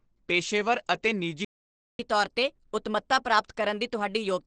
ਪੇਸ਼ੇਵਰ ਅਤੇ ਨਿੱਜੀ ਤੌਰ 'ਤੇ ਉੱਤਮਤਾ ਪ੍ਰਾਪਤ ਕਰਨ ਦੀ ਤੁਹਾਡੀ ਯੋਗਤਾ